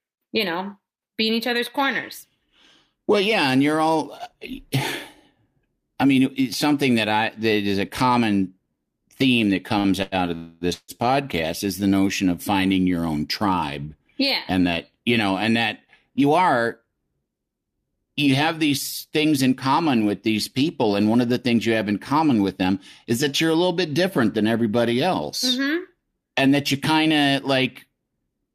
you know, be in each other's corners. Well, yeah, and you're all. I mean, it's something that I that is a common theme that comes out of this podcast is the notion of finding your own tribe. Yeah, and that you know, and that you are you have these things in common with these people and one of the things you have in common with them is that you're a little bit different than everybody else mm-hmm. and that you kind of like